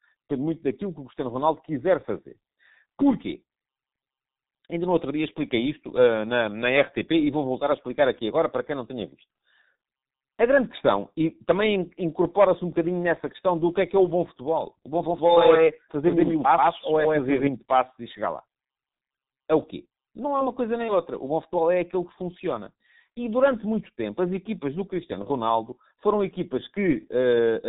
Depende muito daquilo que o Cristiano Ronaldo quiser fazer. Porquê? Ainda no outro dia expliquei isto uh, na, na RTP e vou voltar a explicar aqui agora para quem não tenha visto. A grande questão, e também incorpora-se um bocadinho nessa questão do que é que é o bom futebol. O bom futebol é fazer mil passes ou é fazer 20 passes e chegar lá é o quê? Não é uma coisa nem outra. O bom futebol é aquele que funciona. E durante muito tempo, as equipas do Cristiano Ronaldo foram equipas que uh,